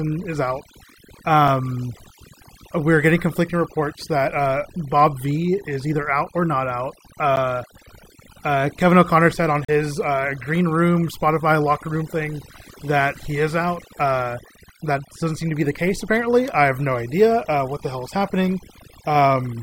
is out. Um, we are getting conflicting reports that uh, Bob V is either out or not out. Uh, uh, Kevin O'Connor said on his uh, Green Room Spotify locker room thing that he is out. Uh, that doesn't seem to be the case. Apparently, I have no idea uh, what the hell is happening. Um,